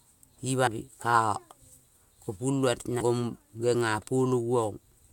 ibal kao ko puluo na gom genga poloio ong.